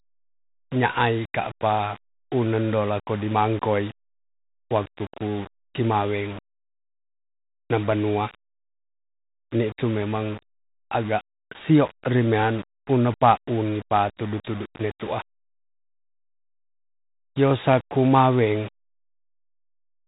nyaai kapa u nendo lako dimangkoi waktu ku kimaweng nam banua nitu memang agak sio rimean u nepa u nipat tudu tudu ni tua yo sa kumaweng